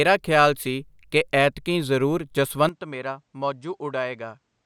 ਖਿਆਲ ਸੀ ਕਿ ਐਤਕੀਂ ਜ਼ਰੂਰ ਜਸਵੰਤ ਮੇਰਾ ਮੌਜੂ ਉਡਾਏਗਾ.